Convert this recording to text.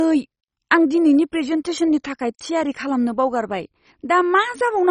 आं दिनैनि प्रेजेन्टेशननि थाखाय थियारि खालामनो बावगारबाय। दा मा जाबावनांगौ!